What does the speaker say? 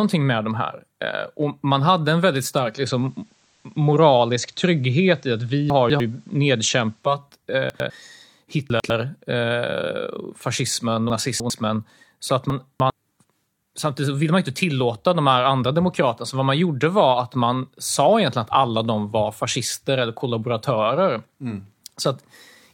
någonting med de här. Eh, och man hade en väldigt stark liksom, moralisk trygghet i att vi har ju nedkämpat eh, Hitler, eh, fascismen och nazismen. Så att man samtidigt vill man inte tillåta de här andra demokraterna. Så vad man gjorde var att man sa egentligen att alla de var fascister eller kollaboratörer. Mm. Så att